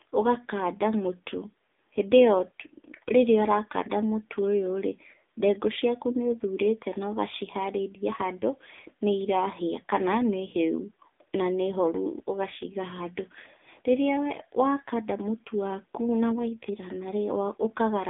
ũgakanda mũtu, hĩndĩ ĩo rĩrĩa ũrakanda mũtu ũyũ-rĩ, ndengũ ciaku nĩ ũthurĩte na ũgaciharĩria handũ nĩirahĩa kana nĩ hĩu na nĩhoru ũgaciga handũ. Rĩrĩa wakanda mũtu waku na waingĩrana -rĩ ,